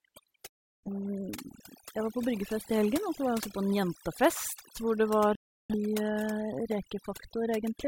Jeg var på bryggefest i helgen, og så var jeg også på en jentefest hvor det var høy rekefaktor, egentlig.